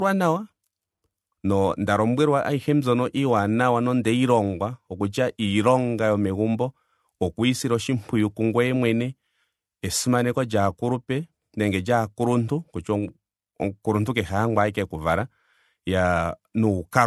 nawa. nonda lombwelwa ayihe mbyono iiwanawa nondeyi longwa. okutya iilonga yomegumbo. oku isila oshimpwiyu ku ngweye mwene. esimaneko lyaakulupe. nenge lyaakuluntu. kutya omukuluntu kshi ashike ngoka eku vala. Iyaa nuu